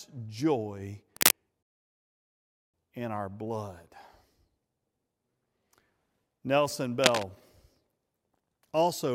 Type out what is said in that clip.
joy in our blood. Nelson Bell also